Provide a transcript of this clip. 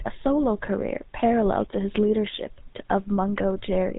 a solo career parallel to his leadership of Mungo Jerry.